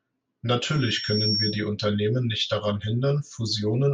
Natürlich können wir die Unternehmen nicht daran hindern, Fusionen